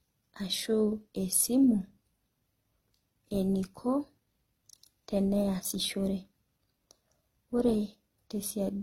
ashu esimu, eniko tenayasishore. Ore tesiadi